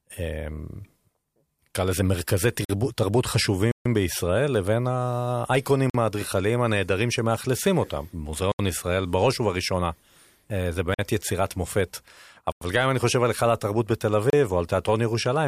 אה, נקרא לזה מרכזי תרבות, תרבות חשובים בישראל, לבין האייקונים האדריכליים הנהדרים שמאכלסים אותם. מוזיאון ישראל בראש ובראשונה, זה באמת יצירת מופת. אבל גם אם אני חושב על היכל התרבות בתל אביב או על תיאטרון ירושלים